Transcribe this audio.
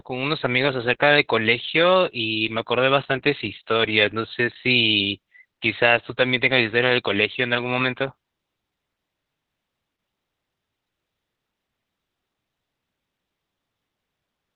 con unos amigos acerca del colegio y me acordé bastantes historias. No sé si quizás tú también tengas historia del colegio en algún momento.